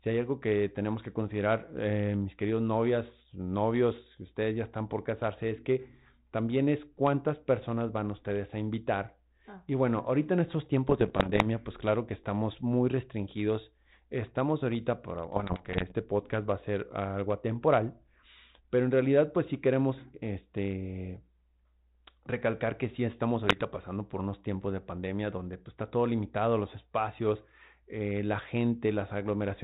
si hay algo que tenemos que considerar, eh, mis queridos novias, novios, ustedes ya están por casarse, es que también es cuántas personas van ustedes a invitar Ah. Y bueno, ahorita en estos tiempos de pandemia, pues claro que estamos muy restringidos. Estamos ahorita, por, bueno, aunque este podcast va a ser algo atemporal, pero en realidad pues sí queremos este, recalcar que sí estamos ahorita pasando por unos tiempos de pandemia donde pues, está todo limitado, los espacios, eh, la gente, las aglomeraciones